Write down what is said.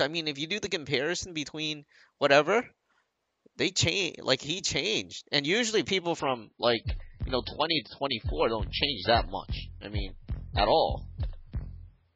I mean, if you do the comparison between whatever, they change. Like, he changed. And usually people from, like, you know, 20 to 24 don't change that much. I mean, at all.